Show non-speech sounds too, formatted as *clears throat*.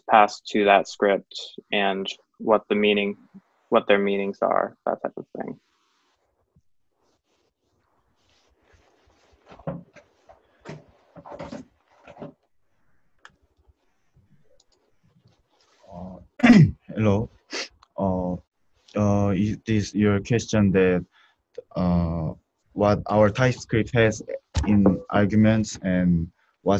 passed to that script and what the meaning what their meanings are that type of thing uh, *clears throat* hello uh, uh, is this your question that uh, what our TypeScript has in arguments and what's